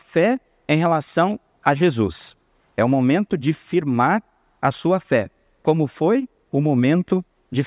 fé em relação a Jesus. É o momento de firmar a sua fé, como foi o momento de